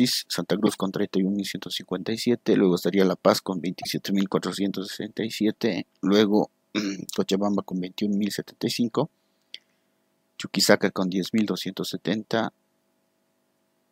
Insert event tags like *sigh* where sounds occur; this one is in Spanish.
dosis, Santa Cruz con 31.157, luego estaría La Paz con 27.467, luego *clears throat* Cochabamba con 21.075, Chuquisaca con 10.270,